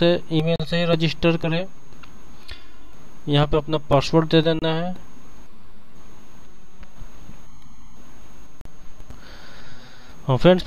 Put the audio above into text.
से ईमेल से ही रजिस्टर करें यहाँ पे अपना पासवर्ड दे देना है हाँ फ्रेंड्स